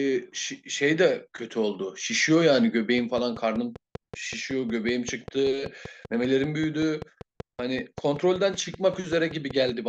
şi- şey de kötü oldu. Şişiyor yani göbeğim falan karnım şişiyor, göbeğim çıktı, memelerim büyüdü. Hani kontrolden çıkmak üzere gibi geldi